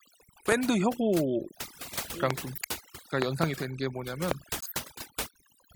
밴드 혁오랑 음. 좀 그러니까 연상이 된 게 뭐냐면